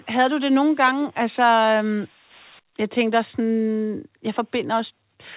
havde du det nogle gange, altså, øhm, jeg tænkte også sådan, jeg forbinder også